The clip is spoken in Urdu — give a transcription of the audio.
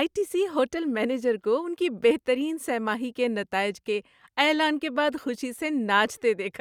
ٹی سی ہوٹل مینیجر کو ان کی بہترین سہ ماہی کے نتائج کے اعلان کے بعد خوشی سے ناچتے دیکھا۔